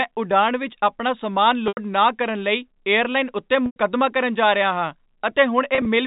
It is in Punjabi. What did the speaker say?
ਉਡਾਣ ਵਿੱਚ ਆਪਣਾ ਸਮਾਨ ਲੋਡ ਨਾ ਕਰਨ ਲਈ ਏਅਰਲਾਈਨ ਉੱਤੇ ਮੁਕੱਦਮਾ ਕਰਨ ਜਾ ਰਿਹਾ ਹਾਂ ਅਤੇ ਹੁਣ ਇਹ ਮਿਲ